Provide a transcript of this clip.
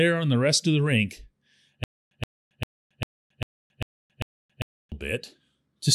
there on the rest of the rink, and bit to